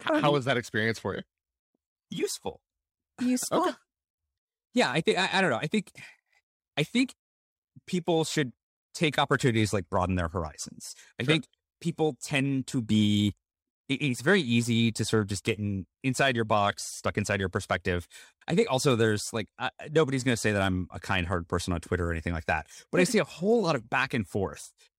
How um, was that experience for you? Useful. Useful. Okay. Yeah, I think I, I don't know. I think I think people should take opportunities like broaden their horizons. I sure. think people tend to be it's very easy to sort of just get in, inside your box, stuck inside your perspective. I think also there's like uh, nobody's going to say that I'm a kind hearted person on Twitter or anything like that, but I mm-hmm. see a whole lot of back and forth